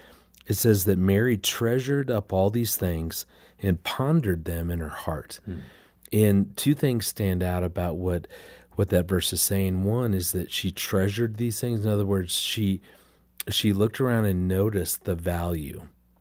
It says that Mary treasured up all these things and pondered them in her heart. Hmm. And two things stand out about what what that verse is saying. One is that she treasured these things. In other words, she she looked around and noticed the value